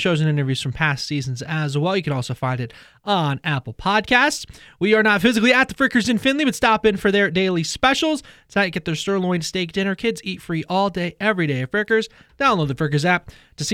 shows and interviews from past seasons as well. You can also find it on Apple Podcasts. We are not physically at the Frickers in Findlay, but stop in for their daily specials. Tonight, get their sirloin steak dinner. Kids eat free all day, every day at Frickers. Download the Frickers app to see